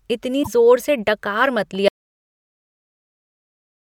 इतनी जोर से डकार मत लिया